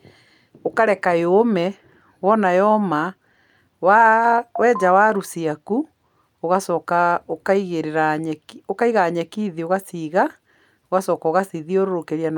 ũkareka yũme, wona yoma, wenja waru ciaku, ũgacoka ũkaigĩrĩra nyeki, ũkaiga nyeki thĩ ũgaciga, ũgacoka ũgacithiũrũrũkĩria na